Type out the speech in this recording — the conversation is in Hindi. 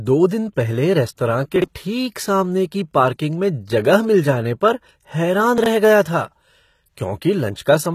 दो दिन पहले रेस्तरां के ठीक सामने की पार्किंग में जगह मिल जाने पर हैरान रह गया था क्योंकि लंच का समय